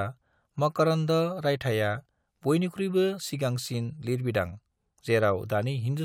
मकरन्द रायथाया, बायनिख्रुयबो सिगांसिन लिरबिदां जेराव दानि